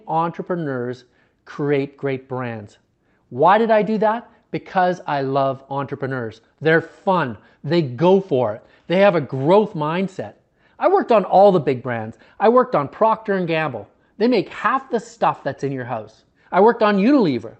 entrepreneurs create great brands. Why did I do that? Because I love entrepreneurs. They're fun. They go for it. They have a growth mindset. I worked on all the big brands. I worked on Procter & Gamble. They make half the stuff that's in your house. I worked on Unilever.